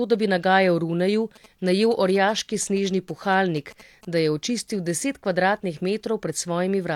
da bi nagajal Runeju, najel orjaški snežni puhalnik, da je očistil deset kvadratnih metrov pred svojimi